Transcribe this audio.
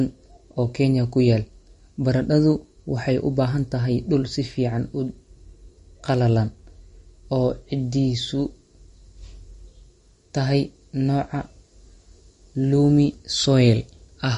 oo Kenya ku yaal. Baradhadu waxay u baahan tahay dhul si fiican u qallalan oo ciiddiisu tahay nooca loamy soil ah